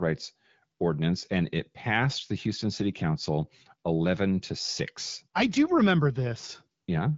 Rights ordinance, and it passed the Houston City Council eleven to six. I do remember this. Yeah.